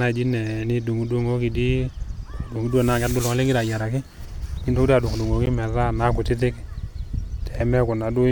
naji nidungdung aitaa kutiti .